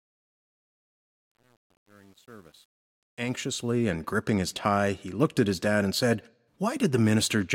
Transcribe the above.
when he heard the minister make an announcement during the service. Anxiously and gripping his tie, he looked at his dad and said, why did the minister